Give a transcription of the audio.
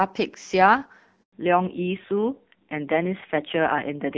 Peck Seah Leong Yee Soo and Denise Fletcher are in the